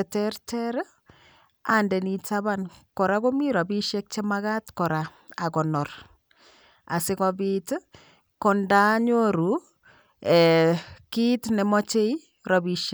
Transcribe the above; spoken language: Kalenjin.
cheterter andeni taban kora komi rapishek chemakat kora akonor asikobit kondanyoru kiit nemochei rapishek